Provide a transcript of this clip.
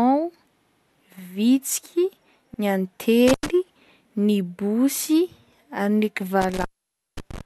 o, vitsiky, ny antely, ny bosy, ary ndreky